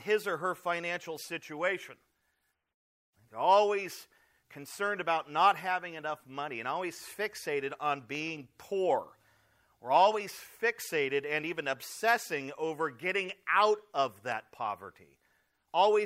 his or her financial situation. They're always concerned about not having enough money and always fixated on being poor. We're always fixated and even obsessing over getting out of that poverty, always